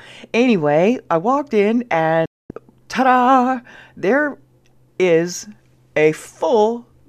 Anyway, I walked in and ta da! There is a full,